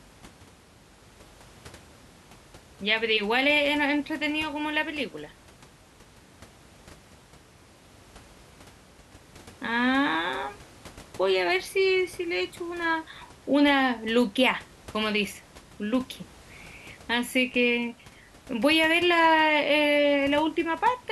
Ya, pero igual es es entretenido como la película. Ah, voy a ver si, si le echo una, una luqueá, como dice, luqui. Así que voy a ver la, eh, la última parte